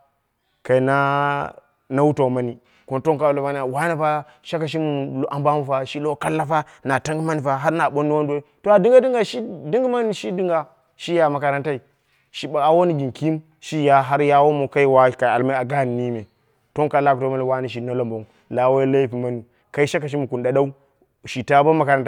kai na no wutaumani kuma tong kai ɓalmai wone fa shakoli shimi mun ambo fa shi lowo kalla fa na tangɨmani far har na ɓooni wonduwoi, to a dinga dinga dingɨmani shi dinga shi ya makarnatai, shi ɓagh awoni gɨm kiim, shi ya har ya wom kai wa kai almai gaani me. Fong kalla aka ɓalmai wane shi nalom bong la woi laifi maniu, kai shaka shimi kun ɗaɗau, shi ta bomakaranta